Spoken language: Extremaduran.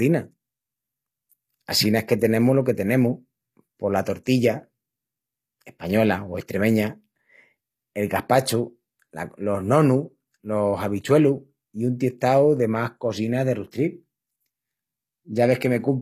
cozina. Assina es que tenemus lo que tenemus... pos la tortilla española, o estremeña, el gaspachu, los nonus, los habichuelus i un tiestau de más cosinas de rustril. Ya ves que me